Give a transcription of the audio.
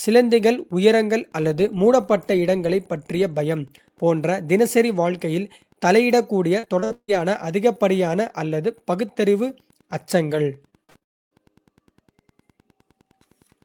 சிலந்திகள், உயரங்கள் அல்லது மூடப்பட்ட இடங்களைப் பற்றிய பயம் போன்ற தினசரி வாழ்க்கையில் தலையிடக்கூடிய தொடர்ச்சியான, அதிகப்படியான அல்லது பகுத்தறிவற்ற அச்சங்கள்.